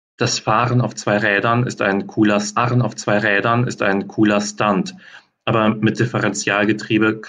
Das Fahren auf zwei Rädern ist ein cooler Stunt, aber mit Differentialgetriebe